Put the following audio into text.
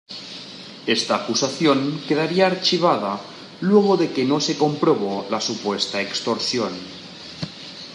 Esta acusación quedaría archivada luego de que no se comprobó la supuesta extorsión.